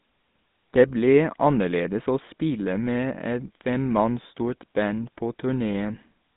- Det blir annerledes å spille med et femmanns stort band på turneén.